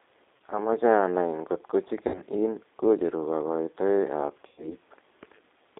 amoje anai ng'ot ko chicken inn kocheru kogoitoe ab